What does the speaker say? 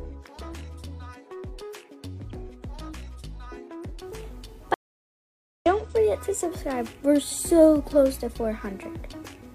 By don't forget to subscribe. We're so close to 400.